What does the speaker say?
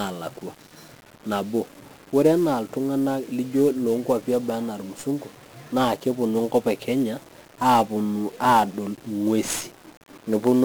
nalakwa. Nabo, ore enaa iltung'anak lijo lonkwapi eboo enaa irmusunku, na keponu enkop e kenya, aponu adol ing'uesin. Neponu